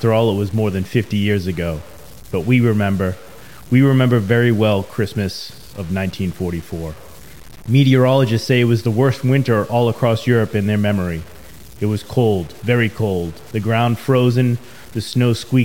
all, it was more than 50 years ago. But we remember. We remember very well Christmas of 1944. Meteorologists say it was the worst winter all across Europe in their memory. It was cold, very cold, the ground frozen, the snow squeaked